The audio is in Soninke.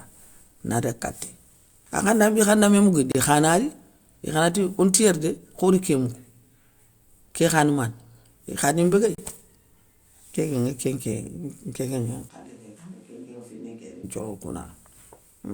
nadaga katéy, akhanda guir khanda mé mougoundi ikha na ri ikha nati onti yér dé, khodi ké mougou, kékha ni mané, ikhani mbéguéy, kénŋ nŋa kénké nkékénŋa nŋi nkhalé kénkén fini nké di nthioro kou nakha